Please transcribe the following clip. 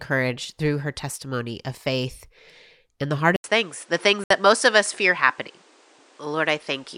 encouraged through her testimony of faith in the hardest things, the things that most of us fear happening. Lord, I thank